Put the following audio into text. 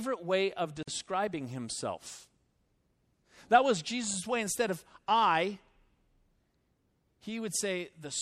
way of describing himself. That was Jesus' way. Instead of I, he would say, the